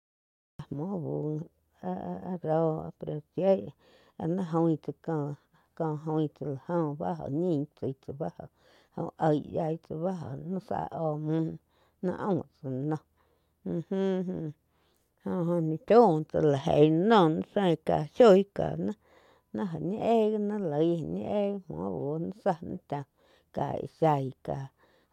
muo bú áh-áh roh presión áh naig oin tsá koh oin tsá láh óh bá oh ñin tsái tsáh bá óh úh oig yaí tsá báh óh naí zá óh muh ni aum tsá la noh óh joh-joh ñi chaum muo tsá lá eig lá no ni zein ká shoi káh ní óh ñi éh gi ni loi, óh ñi éh gi muo bu ni zá lá chá ká íh zhaí ká